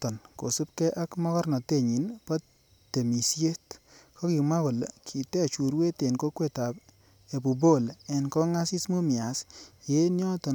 kosiibge ak magornotenyin bo temisiet, kokimwa kole kitech urwet en kokwetab Ebubole en Kongasis Mumias, ye en yoton